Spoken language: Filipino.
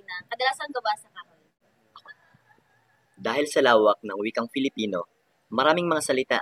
na kadalasan gawa sa kahoy. Dahil sa lawak ng wikang Filipino, maraming mga salita